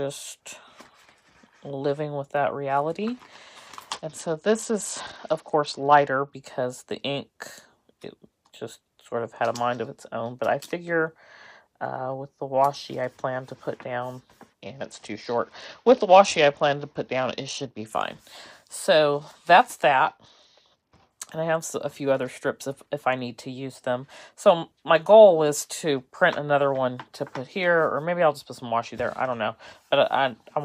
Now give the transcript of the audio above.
just living with that reality. And so this is, of course, lighter because the ink it just sort of had a mind of its own. But I figure uh, with the washi, I plan to put down and it's too short. With the washi I plan to put down, it should be fine. So that's that. And I have a few other strips if, if I need to use them. So my goal is to print another one to put here, or maybe I'll just put some washi there. I don't know, but I, I, I